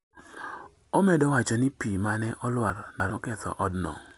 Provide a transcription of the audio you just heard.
omedo wacho ni pi ma ne olwar noketho odno